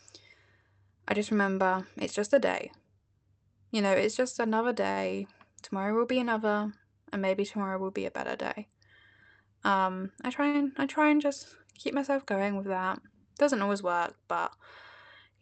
I just remember it's just a day. You know, it's just another day. Tomorrow will be another, and maybe tomorrow will be a better day. Um, I try and I try and just keep myself going with that. Doesn't always work, but